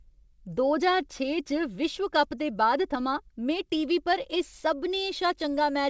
दो ज्हार छे च विश्व कप दे बाद थमां में टी. वी. पर एह् सभनें शा चंगा मैच